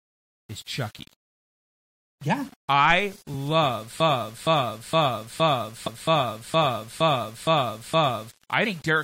is Chucky. Yeah. I love I think Derek